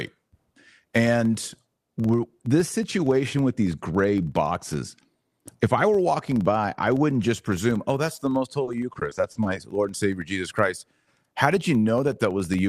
And this situation with these gray boxes. If I were walking by, I wouldn't just presume, oh, that's the most holy Eucharist. That's my Lord and Savior Jesus Christ. How did you know that that was the